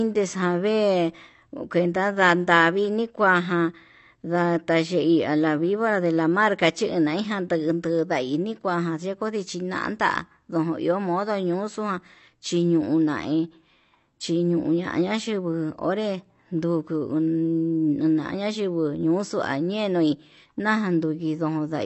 bridi xave'e kuenda ndandavi ni kuanján, ndadayei ala vivora de la mar kachi naijan nduu, utundai ni kuanján kodi chinanda, no iho modo yuxuan chiñuu nai chinuña naxhinguo onre nduku uun na'a nayinguo moxua ñenui naján ndunji ndon nda'í